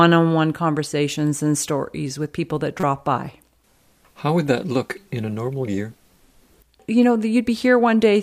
on one conversations and stories with people that drop by. How would that look in a normal year? You know, you'd be here one day